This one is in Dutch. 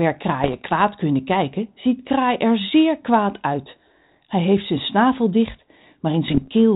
kraaien kwaad kunnen kijken, ziet kraai er zeer kwaad uit. Hij heeft zijn snavel dicht, maar in zijn keel